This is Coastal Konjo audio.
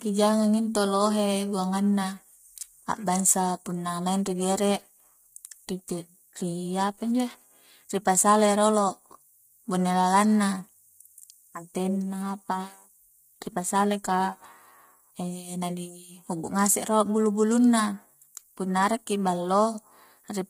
ki jangang intu lohe buangang na a'bangsa punna maing ri gerek ri pi ri apanjoe ri pasala i loro bone lalang na atenna apa ripasalai ka na ni hukbu ngase i rolo bulu-bulunna punna arakki ballo ri